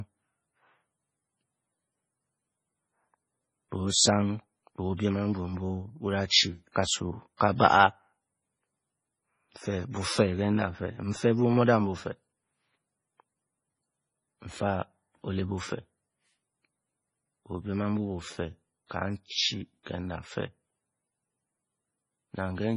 bosang bobim am bw mbu bo ke chi ka su ka bar be fer nke nda fe npe more than bufer nfa only befer pan chi mme nda pe na nge